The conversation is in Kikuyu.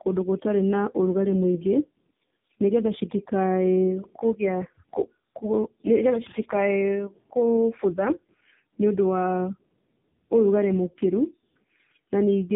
kũndũ gũtarĩ na ũrugarĩ mũingĩ nĩgetha citikae kũgĩa, nĩgetha citikae kũbutha nĩũndũ wa ũrugarĩ mũkĩru. Na ningĩ,